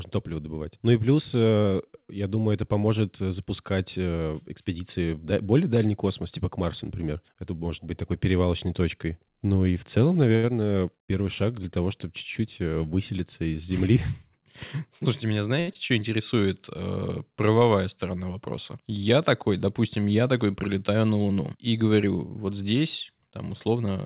можно топливо добывать. Ну и плюс, э, я думаю, это поможет э, запускать э, экспедиции в да- более дальний космос, типа к Марсу, например. Это может быть такой перевалочной точкой. Ну и в целом, наверное, первый шаг для того, чтобы чуть-чуть э, выселиться из Земли. Слушайте, меня знаете, что интересует э, правовая сторона вопроса? Я такой, допустим, я такой прилетаю на Луну и говорю, вот здесь, там условно,